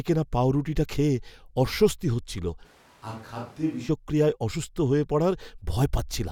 কেনা পাঁউরুটিটা খেয়ে অস্বস্তি হচ্ছিল আর খাদ্যে বিষক্রিয়ায় অসুস্থ হয়ে পড়ার ভয় পাচ্ছিলাম।